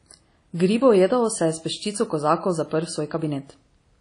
Gribojedov se je s peščico kozakov zaprl v svoj kabinet.